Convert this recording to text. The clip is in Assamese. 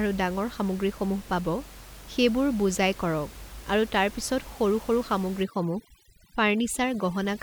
আৰু ডাঙৰ সামগ্ৰীসমূহ পাব সেইবোৰ বোজাই কৰক আৰু তাৰ পিছত সৰু সৰু সামগ্ৰীসমূহ ফাৰ্ণিচাৰ গহনা